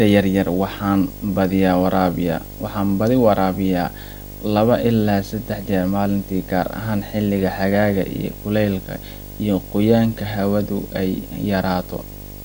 yaryar waxaan badiyaa waraabiyaa laba ilaa saddex jeer maalintii, gaar ahaan xilliga xagaaga oo kulaylka iyo qoyaanka hawadu ay aad u yaraato.